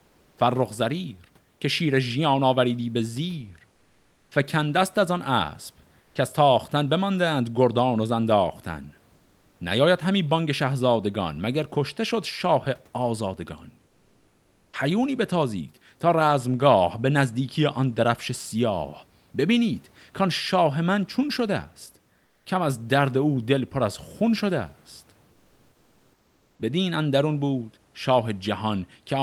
فرخ زریر که شیر ژیان آوریدی به زیر فکندست از آن اسب که از تاختن بماندند گردان و زنداختن نیاید همی بانگ شهزادگان مگر کشته شد شاه آزادگان حیونی بتازید تا رزمگاه به نزدیکی آن درفش سیاه ببینید کان شاه من چون شده است کم از درد او دل پر از خون شده است بدین اندرون بود شاه جهان که